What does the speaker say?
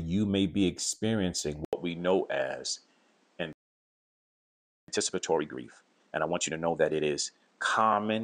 you may be experiencing what we know as anticipatory grief. And I want you to know that it is common